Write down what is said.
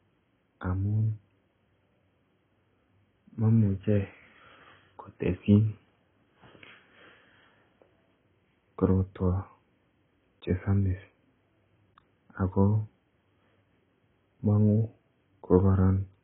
amuun maimuchei kotesyiin chesamis ako manguu ko kororon